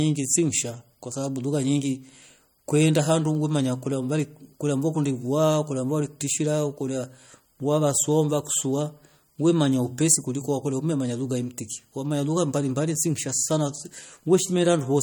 nyingi ni shaa kwa sababu ukaenda andu kama wakundi kuwaa na wakundi kukutishiria au kola wakusaa au wawasua wemanya upesi kwa kola umemanya lugha mbalimbali si sha we siinda haunda hosee